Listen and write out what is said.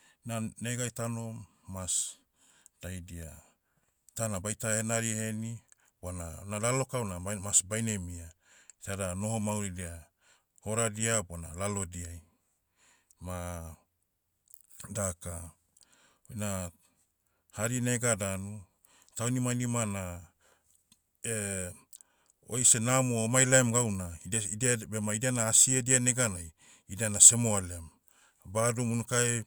Na negai tanohom, mas, daidia, tana baita henari heni, bona una lalokau na man- mas baine mia. Tada noho mauridia, horadia bona lalodiai. Ma, daka, oina, hari nega danu, taunimanima na, eh, oise namo omailaiam gauna, idia s- idia ed- bema idia na asi edia neganai, idiana semoalem. Badu mo unukai,